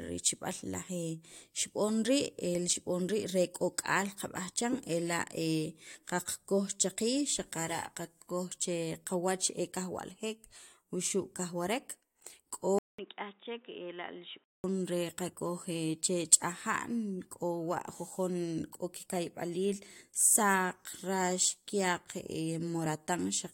richb'al laj xib'on rii', el xib'on rii' re k'ok'al qab'aj chiran qakoj che qiij, xaqara' qakoj che qawach ee kajwa'ljek wuxu' ee kajwarek k'o nik'ayj chek ela' li xib'on qakoj che ch'aja'n k'o wa jujon k'o kika'yb'aliil, saq, rax, kyaq moratan